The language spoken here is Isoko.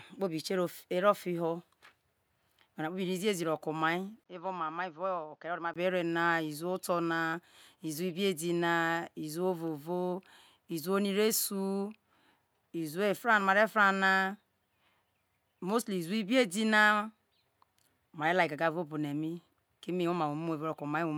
kpobi te ri je ro fiho eware na kpobi ri ziezi ko omai evao ero no ma be re na iziwo ibiedi na iziwo ibiedi na iziwo ovovo iziwo nire su iziwo efra no mare fra na mosthy iziwo ibiedi na mare la gaga evao obone mi keme iwo ma to omai iziwo oto ro ke omai